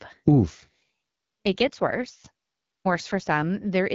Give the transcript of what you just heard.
Oof. It gets worse worse for some, there is